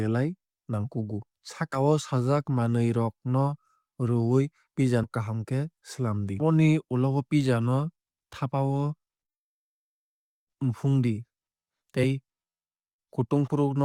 belai nangkukgo. Sakao sajak manwui rok no rwui pizza kaham khe swlamdi. Aboni ulo o pizza no thapao mufungdi tei kutungfru